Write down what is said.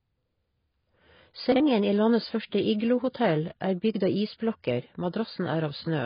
Sengen i landets første igloo-hotell er bygd av isblokker , madrassen er av snø.